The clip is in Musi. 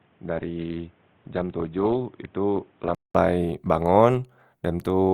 dari jam tojoh itu la mulai bangon dem tu